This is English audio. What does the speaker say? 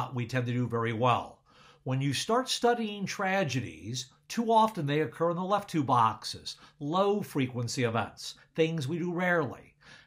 we tend to do very well. When you start studying tragedies, too often they occur in the left two boxes, low frequency events, things we do rarely.